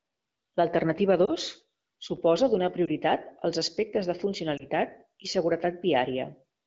L'alternativa dos suposa donar prioritat als aspectes de funcionalitat i seguretat viària.